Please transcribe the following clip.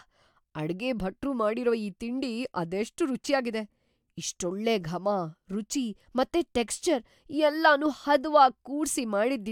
ಅಡ್ಗೆ ಭಟ್ರು ಮಾಡಿರೋ ಈ ತಿಂಡಿ ಅದೆಷ್ಟ್‌ ರುಚ್ಯಾಗಿದೆ! ಇಷ್ಟೊಳ್ಳೆ ಘಮ, ರುಚಿ ಮತ್ತೆ ಟೆಕ್ಷ್ಚರ್‌ ಎಲ್ಲನೂ ಹದವಾಗ್ ಕೂಡ್ಸಿ‌ ಮಾಡಿದ್ದಿದ್ನ